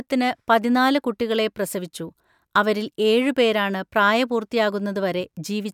പതിനാല് കുട്ടികളെ പ്രസവിച്ചു, അവരിൽ ഏഴു പേരാണ് പ്രായപൂർത്തിയാകുന്നത് വരെ ജീവിച്ചത്.